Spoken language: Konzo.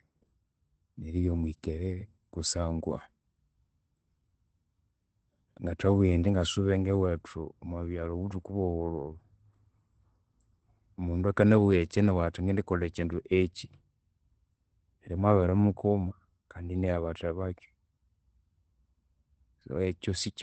neribya muhikereri kusangwa, ngathabugha indi ngasube ngewethu omwabyalu obuthuku obyobululu. Omundu akanabugha ekyindu inabugha athi ngendikolha ekyindu ekyi, neru mwabirimukoma kandi inayabathebakyu. So ekyu